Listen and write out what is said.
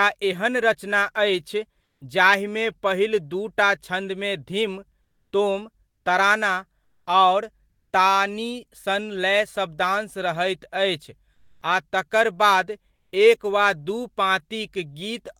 एहन रचना अछि जाहिमे पहिल दूटा छन्दमे धिम, तोम, तराना आओर ताऽनी सन लय शब्दांश रहैत अछि आ तकर बाद एक वा दू पाँतिक गीत